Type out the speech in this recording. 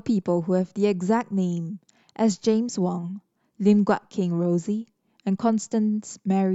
people who have the exact name as James Wong Lim Guat Kheng Rosie and Constance Mary